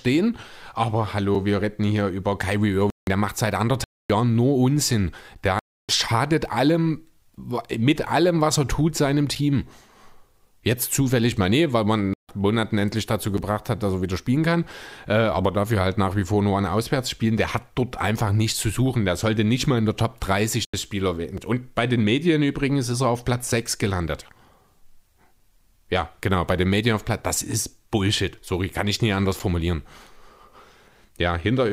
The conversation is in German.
verstehen. Aber hallo, wir reden hier über Kyrie Irving. Der macht seit anderthalb Jahren nur Unsinn. Der schadet allem, mit allem, was er tut, seinem Team. Jetzt zufällig mal nee, weil man nach Monaten endlich dazu gebracht hat, dass er wieder spielen kann. Äh, aber dafür halt nach wie vor nur an Auswärtsspielen. Der hat dort einfach nichts zu suchen. Der sollte nicht mal in der Top 30 des Spieler werden. Und bei den Medien übrigens ist er auf Platz 6 gelandet ja, genau, bei den Medien auf Platz, das ist Bullshit. Sorry, kann ich nie anders formulieren. Ja, hinter